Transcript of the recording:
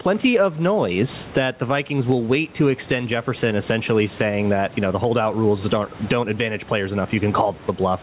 plenty of noise that the Vikings will wait to extend Jefferson, essentially saying that, you know, the holdout rules don't don't advantage players enough. You can call the bluff